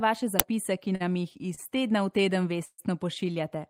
vaše zapise, ki nam jih iz tedna v teden vestno pošiljate.